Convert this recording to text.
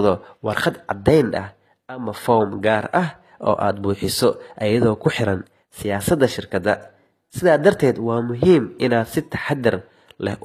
warqad caddeyn ah ama foom gaar ah oo aad buuxiso, iyadoo ku xiran siyaasadda shirkadda. Sidaa darteed, waa muhiim inaad si taxadar leh